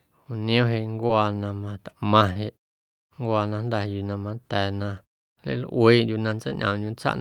oo niom jeꞌ ncuaa na mantꞌmaⁿ jeꞌ waa yuu na jnda̱ manda̱a̱ na nleilꞌueeꞌndyuꞌ na nntseiñꞌoomꞌndyuꞌ nntsaꞌ